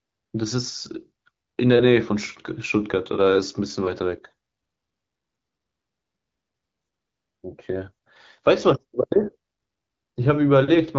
Das ist in der Nähe von Stuttg- Stuttgart oder ist ein bisschen weiter weg? Okay. Weißt du was? Ich habe überlegt,